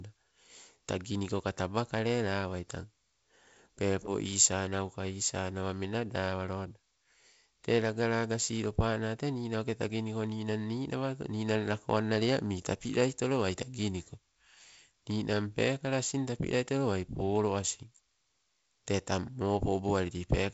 Tagi niko ka taba kalelawai tang pepo isa nauka, isa nawa menada waloda. Tee lagalagasi lopanna te ninoke taginiko ninang ninawato ninang lakonna lea mii tapilai tolowai taginiko, ninang peekala asing tapilaitolowai polo asin te tang mopo obo alili peekala